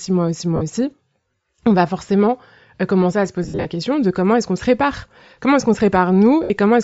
moi aussi, moi aussi, on va forcément euh, commencer à se poser la question de comment est-ce qu'on se répare Comment est-ce qu'on se répare nous et comment est-ce